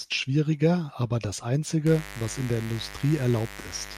ist schwieriger, aber das einzige, was in der Industrie erlaubt ist.